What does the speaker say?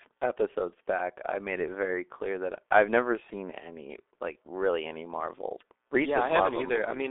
episodes back, I made it very clear that I've never seen any like really any Marvel recent. Yeah, I haven't either. Movies. I mean,